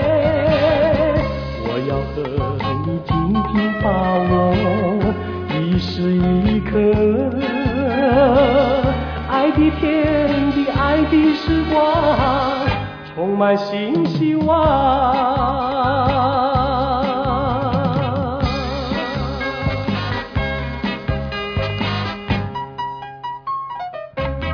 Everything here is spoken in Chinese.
我要和你紧紧把握一时一刻，爱的天地，爱的时光，充满新希望。